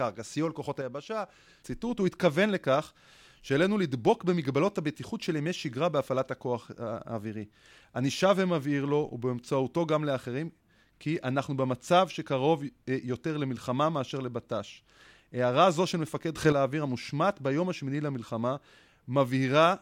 הקרקע, סיול כוחות היבשה, ציטוט, הוא התכוון לכך שעלינו לדבוק במגבלות הבטיחות של ימי שגרה בהפעלת הכוח האווירי. אני שב ומבהיר לו, ובאמצעותו גם לאחרים, כי אנחנו במצב שקרוב אה, יותר למלחמה מאשר לבט"ש. הערה זו של מפקד חיל האוויר המושמט ביום השמיני למלחמה מבהירה,